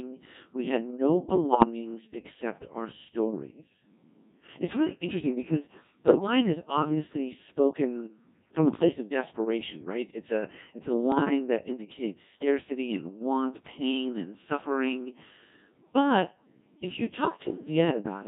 we had no belongings except our stories. It's really interesting because the line is obviously spoken from a place of desperation, right? It's a it's a line that indicates scarcity and want, pain and suffering. But if you talk to Viet about